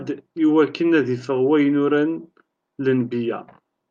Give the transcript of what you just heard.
iwakken ad iffeɣ wayen uran lenbiya.